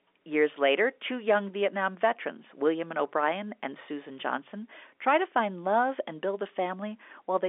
Years later, two young Vietnam veterans, William and O'Brien and Susan Johnson, try to find love and build a family while they